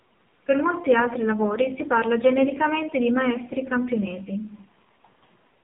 Per molti altri lavori si parla genericamente di maestri campionesi.